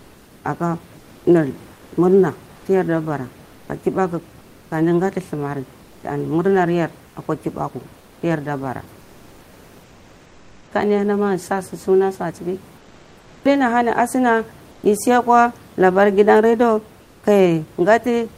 aka nar murna tiyarda bara ka kibaku kai ghati thumari ani murnar yar akwa kibaku tiyar da baa kubni ahani asuna yi si akwa labar gidan radio ki ghati apari